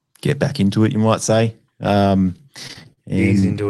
get back into it, you might say. Um, Ease into